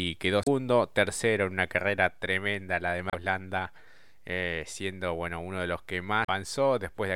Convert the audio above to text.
quedó segundo, tercero en una carrera tremenda la de Marcos Landa, eh, siendo bueno uno de los que más avanzó después de